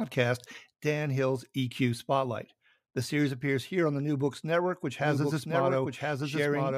podcast, Dan Hill's EQ Spotlight. The series appears here on the New Books Network, which has as its motto, sharing